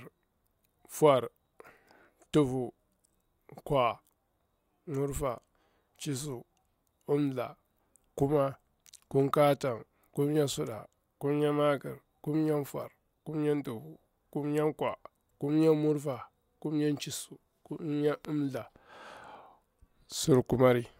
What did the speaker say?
fwar thfu, kwa, murfa, chisu, umtha, kuma, kum ka tangi, kumnya suɗa, kumnya makir, kum nya fwar, kum nya thfu, kumnya kwa, kumnya murfa, kum nya thisu, kumnya lintha, surkumari,